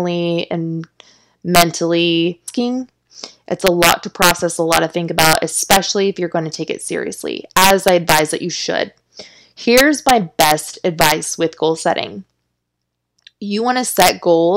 and mentally. It's a lot to process, a lot to think about, especially if you're going to take it seriously, as I advise that you should. Here's my best advice with goal setting you want to set goals